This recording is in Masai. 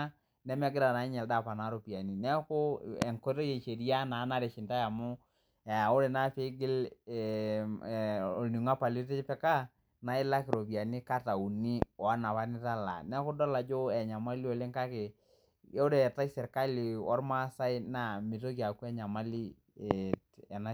neaku enkoitoi esheria na narish ntae amu oee ake pigil orningo litipika na ilak ropiyani kata uni onaapa nitalaa neaku idol ajo enyamali oleng kakw ore eetae serkali ormaasai mitoki aata